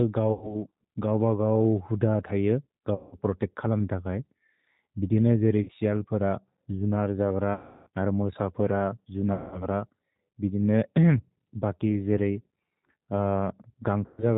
गौ ब गौ हुद धैअ, प्रोतेक् खलम् धगै। भिदिन जेरे क्सिअल् फ्र जुनर् धग्र, अर्मोस फ्र जुनर् धग्र। भिदिन बकि जेरे गन्ग्स